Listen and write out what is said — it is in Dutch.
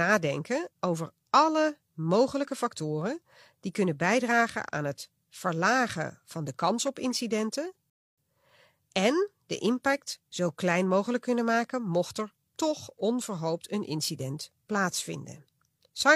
nadenken over alle mogelijke factoren die kunnen bijdragen aan het verlagen van de kans op incidenten en de impact zo klein mogelijk kunnen maken mocht er toch onverhoopt een incident plaatsvinden.